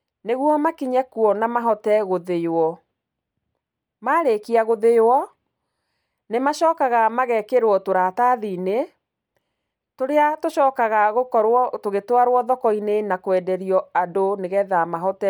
nĩguo makinye kuo na mahote gũthĩywo. Marĩkia gũthĩywo nĩ macokaga magekĩrwo tũratathi-inĩ tũrĩa tũcokaga gũkorwo tũgĩtwarwo thoko-inĩ na kwenderia andũ nĩgetha mahote